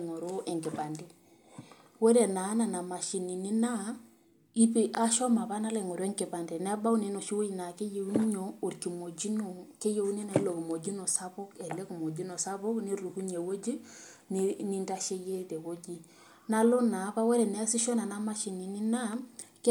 aingoru enkipante, ore naa nena mashinini naa, ipi.. ashomo apa nalo aingoru enkipante. nebau naa enoshi wueji keyeiuni nyoo, orkimojino keyieuni naa orkimojino sapuk ele kimojino sapuk nitukuny ewueji, nintasheyie tewueji. nalo naa ore eneasisho nena mashinini naa